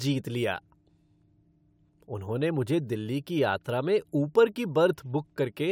जीत लिया। उन्होंने मुझे दिल्ली की यात्रा में ऊपर की बर्थ बुक करके